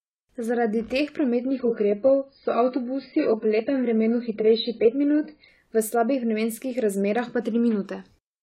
Zaradi teh prometnih ukrepov so avtobusi ob lepem vremenu hitrejši pet minut, v slabih vremenskih razmerah pa tri minute.